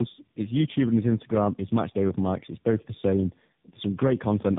his YouTube and his Instagram Match Matchday with Max. It's both the same. There's some great content